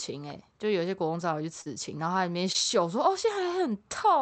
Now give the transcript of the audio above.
青，哎，就有些国中生会去刺青，然后还里面秀说哦，现在还很痛